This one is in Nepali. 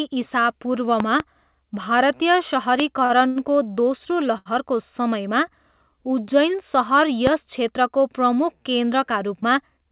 इसापूर्वमा भारतीय सहरीकरणको दोस्रो लहरको समयमा उज्जैन सहर यस क्षेत्रको प्रमुख केन्द्रका रूपमा